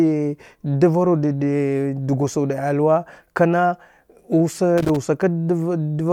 de dvani wudi de dgusa wude iyalwa kan na wusa da wusaka dvaare